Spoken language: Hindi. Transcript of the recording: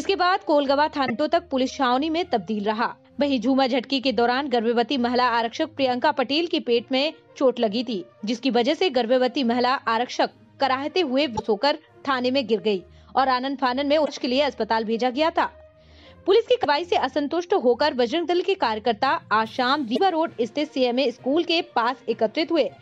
जिसके बाद कोलगवा थाना घंटों तक पुलिस छावनी में तब्दील रहा वहीं झूमा झटकी के दौरान गर्भवती महिला आरक्षक प्रियंका पटेल की पेट में चोट लगी थी जिसकी वजह से गर्भवती महिला आरक्षक कराहते हुए बेहोश होकर थाने में गिर गई और आनंद फानन में इलाज के लिए अस्पताल भेजा गया था पुलिस की कार्रवाई से असंतुष्ट होकर बजरंग दल के कार्यकर्ता आज शाम रीवा रोड स्थित सीएमए स्कूल के पास एकत्रित हुए